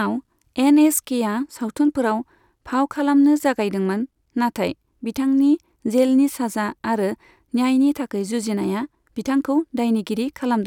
उनाव N S केआ सावथुनफोराव फाव खालामनो जागायदोंमोन, नाथाय बिथांनि जेलनि साजा आरो न्यायनि थाखाय जुजिनाया बिदांखौ दायनिगिरि खालामदोंमोन।